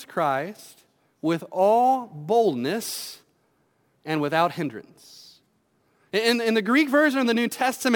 Christ with all boldness and without hindrance. In, in the Greek version of the New Testament,